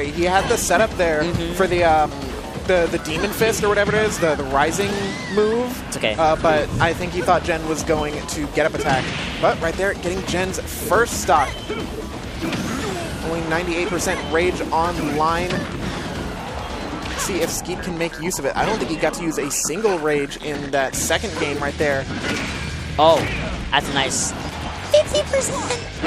He had the setup there mm -hmm. for the um, the, the Demon Fist or whatever it is, the, the Rising move. It's okay. Uh, but I think he thought Gen was going to get up attack. But right there, getting Gen's first stock. Only 98% rage online. See if Skeet can make use of it. I don't think he got to use a single rage in that second game right there. Oh, that's nice. 50%.